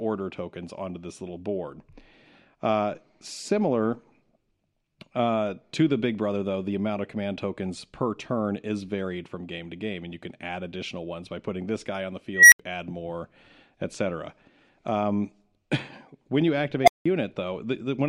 order tokens onto this little board. Uh, similar uh, to the Big Brother, though, the amount of command tokens per turn is varied from game to game, and you can add additional ones by putting this guy on the field. add more, etc. Um, when you activate unit, though, the, the, one